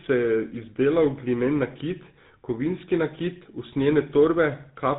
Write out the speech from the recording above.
se je izdelal glinen nakit, kovinski nakit, usnjene torbe, kape,